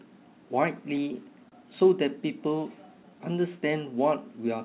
widely so that people understand what we're